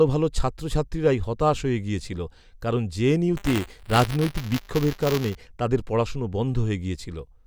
ভালো ছাত্রছাত্রীরাই হতাশ হয়ে গিয়েছিলো, কারণ জেএনইউতে রাজনৈতিক বিক্ষোভের কারণে তাদের পড়াশোনা বন্ধ হয়ে গিয়েছিল।